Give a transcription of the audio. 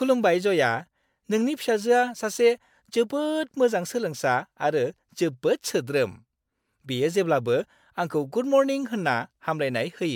खुलुमबाइ जया, नोंनि फिसाजोआ सासे जोबोद मोजां सोलोंसा आरो जोबोद सोद्रोम। बियो जेब्लाबो आंखौ गुड मर्निं होन्ना हामग्लायनाय होयो।